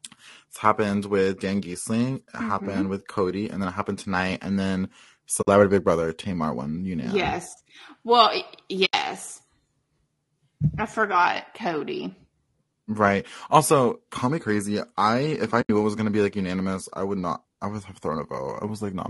It's happened with Dan Gheesling, it mm-hmm. happened with Cody, and then it happened tonight, and then Celebrity Big Brother Tamar won, you know. Yes. Well, yes. I forgot Cody. Right. Also, call me crazy. I if I knew it was gonna be like unanimous, I would not I would have thrown a vote. I was like not